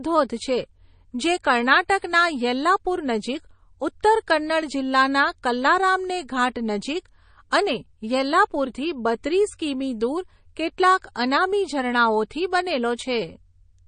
ધોધ છે, જે કર્ણાટકના યેલ્લાપુર નજીક, ઉત્તર કન્નડ જિલ્લાના કલ્લારામને ઘાટ નજીક અને યેલ્લાપુરથી બત્રીસ કિમી દૂર કેટલાક અનામી ઝરણાઓથી બનેલો છે.